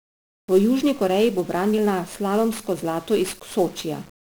V Južni Koreji bo branila slalomsko zlato iz Sočija.